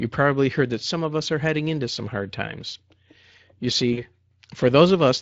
you probably heard that some of us are heading into some hard times. You see, for those of us